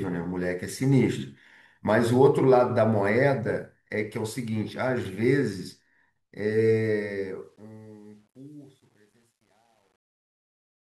né? O moleque é sinistro. Mas o outro lado da moeda é que é o seguinte, às vezes é, um curso presencial, uma coisa